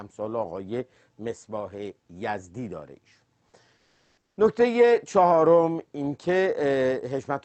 امثال آقای مصباح یزدی داره ایش نکته چهارم اینکه حشمت